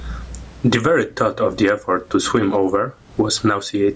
The very thought of the effort to swim over was nauseating.